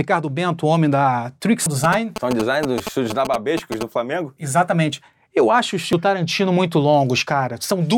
Ricardo Bento, homem da Trick Sound Design. Sound Design dos estúdios nababescos do Flamengo? Exatamente. Eu acho os filmes do Tarantino muito longos, cara. São